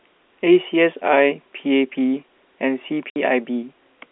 A C S I P A P and C P I B